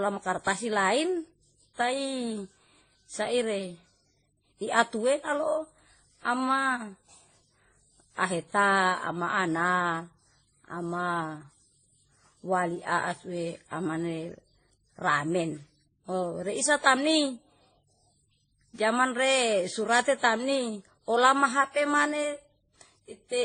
olama kartahi lain taii saire iatuenalo ama ahetaa ama ana amaa wali aahsue amane ramen. O reisa tamni zamanre surati tamni olama hape maneh itee